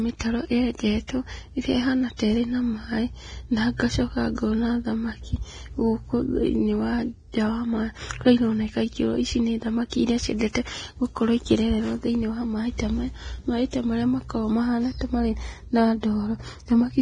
mĩtaro , yenjetwo ĩrĩa ĩhana ta ĩna maaĩ ,na ngacoka ngona thamaki gũkũ thĩiniĩ wa maaĩ , na ironeka ikĩ, ici nĩ thamaki iria ciendete gũkorwo ikĩrererwo thĩiniĩ wa maaĩ maya, maaĩ marĩa makoragwo ta mahana ta marĩ ndoro, thamaki